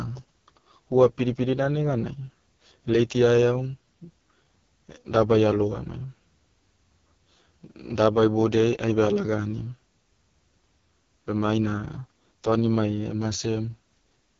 hua pidipidina neganai, leiti aheaum, dabai alou amaim. Daba iboudiai, aibe alaga anim. Bema aina, tauanimai emasem,